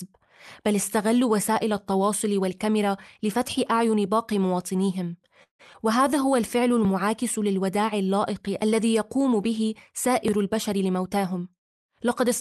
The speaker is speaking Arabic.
بل استغلوا وسائل التواصل والكاميرا لفتح اعين باقي مواطنيهم وهذا هو الفعل المعاكس للوداع اللائق الذي يقوم به سائر البشر لموتاهم لقد